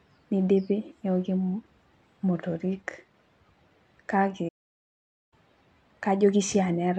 nidipi neoki motorik, kake kajo kishaa neetae